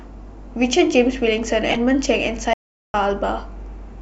Richard James Wilkinson Edmund Cheng and Syed Jaafar Albar